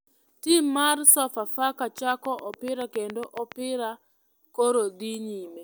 Tim mar sofa faka chako opira kendo opira koro dhi nyime.